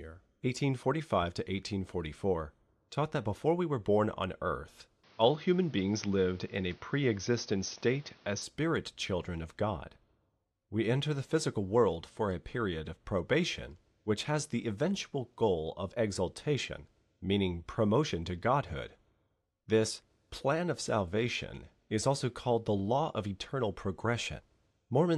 1845 to 1844, taught that before we were born on earth, all human beings lived in a pre existent state as spirit children of God. We enter the physical world for a period of probation, which has the eventual goal of exaltation, meaning promotion to godhood. This plan of salvation is also called the law of eternal progression. Mormons